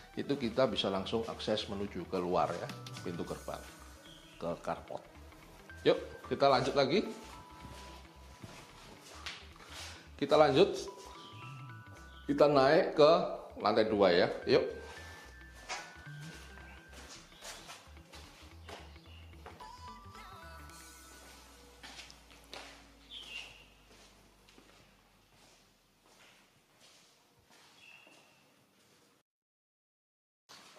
itu kita bisa langsung akses menuju ke luar ya pintu gerbang ke carport yuk kita lanjut lagi kita lanjut kita naik ke lantai dua ya. Yuk.